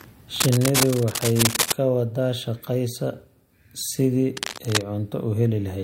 Shinnidu waxay ka wada shaqaysaa sidii ay cunto u heli lahayd.